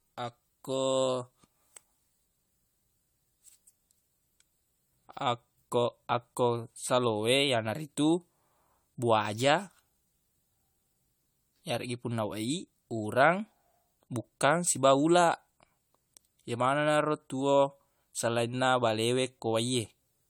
akko akko akko salo we yanaritu buaja yareggi funna wai urang bukkang siba ulaq ye maneng naro tuwo silainna bale we ko wai e.